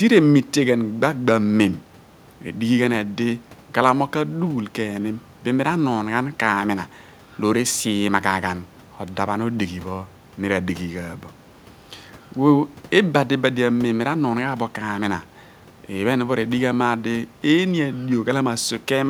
r'emite gbagba mem redighi ghan iyaar di ghalamo ka dighul ken ni bin mi ra/nuun fhan k'amina r'esi imagb ghan daphan odighi pho mi r'adighi ghan bo ku ibadi badi amem mi ra/nuun ghan bo k'amina ipe pho r'edighi ghan maar di tini adio ghalamo asokiany pho